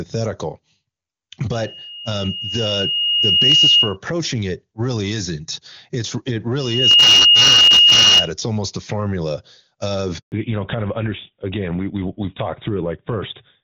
hypothetical. But um, the the basis for approaching it really isn't. It's it really is kind of almost a format. It's almost a formula of you know kind of under again we, we we've talked through it like first